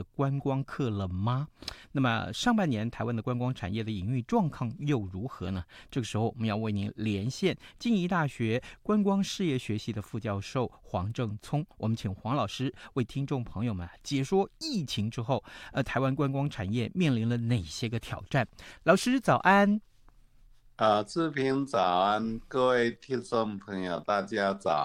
观光客了吗？那么上半年台湾的观光产业的营运状况又如何呢？这个时候我们要为您连线静宜大学观光事业学系的副教授黄正聪，我们请黄老师为听众朋友们解说疫情之后，呃，台湾观光产业面临了哪些个挑战？老师早安。呃，志平早安，各位听众朋友，大家早，